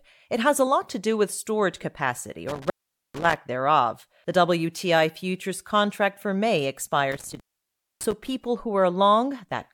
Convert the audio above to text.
It has a lot to do with storage capacity, lack thereof. The WTI futures contract for May expires people who are long that